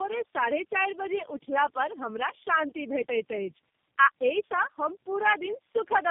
भोर साढ़े चारि बजे उठला पर हमरा शान्ति भेटैत अछि आ एहिसँ हम पूरा दिन सुखद